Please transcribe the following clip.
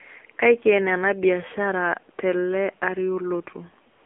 Kaiken ena biashara tekele ari olotu.